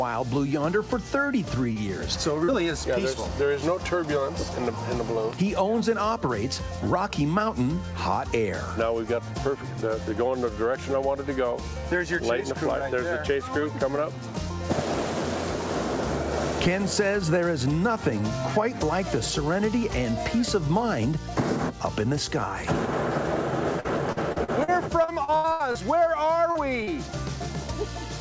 Wild Blue Yonder for 33 years. So it really is yeah, peaceful. There is no turbulence in the, in the balloon. He owns and operates Rocky Mountain Hot Air. Now we've got the perfect, the, they're going the direction I wanted to go. There's your chase crew. The right There's there. the chase crew coming up. Ken says there is nothing quite like the serenity and peace of mind up in the sky. We're from Oz. Where are we?